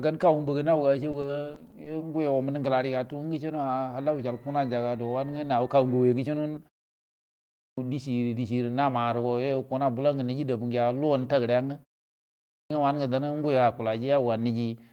gan kagumbo ga nau ashiguga galaritu nge geshi hala wachal kugenanji dowange kagu ngeyodeshi deshi nama guro kuna bulgeniji dabugeya luo nitaguriya achal ago